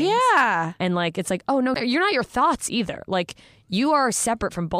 Yeah. And like it's like, oh no, not you're not your thoughts either. Like you are separate from both